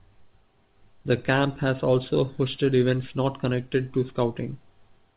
The camp has also hosted events not connected to Scouting.